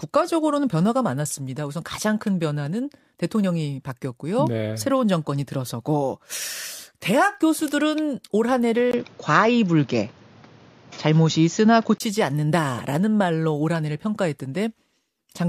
국가적으로는 변화가 많았습니다. 우선 가장 큰 변화는 대통령이 바뀌었고요. 네. 새로운 정권이 들어서고 대학 교수들은 올 한해를 과이불개 잘못이 있으나 고치지 않는다라는 말로 올 한해를 평가했던데